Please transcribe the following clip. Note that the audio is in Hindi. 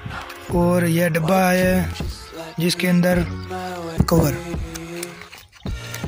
और यह डब्बा है जिसके अंदर कवर